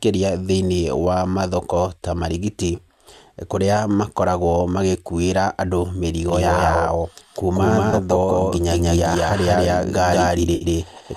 makĩria thĩiniĩ wa mathoko ta Marigiti, kũrĩa makoragwo magĩkuĩra andũ mĩrigo yao, kuuma thoko nginyagia harĩa ngari irĩ,